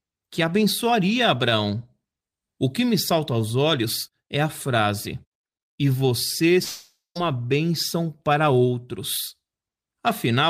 que abençoaria Abraão. O que me salta aos olhos é a frase: E você uma bênção para outros. Afinal,